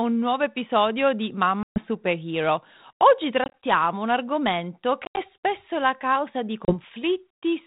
un nuovo episodio di Mamma Superhero. Oggi trattiamo un argomento che è spesso la causa di conflitti,